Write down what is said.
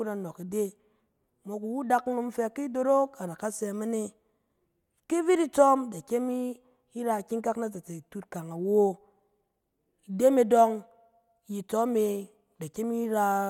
da nɔɔk ide, mok iwu adakunom fɛ ki ngon doro, a da ka sɛ mo ne. Ki vit itsɔm, i da kyem i ra ikikak nazatse tut kang awo. Ide me dɔng, itsɔm e, da kyem i ra-